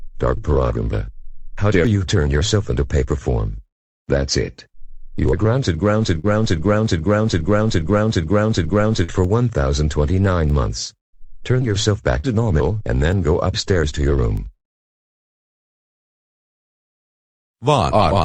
Dark Paragoomba, How dare you turn yourself into paper form? That's it. You are grounded, grounded, grounded, grounded, grounded, grounded, grounded, grounded, grounded for 1029 months. Turn yourself back to normal and then go upstairs to your room.